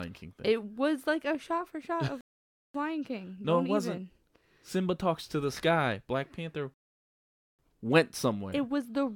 King thing. It was like a shot for shot of Lion King. no, Don't it wasn't. Even. Simba talks to the sky. Black Panther went somewhere. It was the